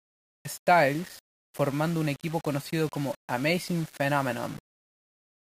Styles, formando un equipo conocido como "Amazing Phenomenon.".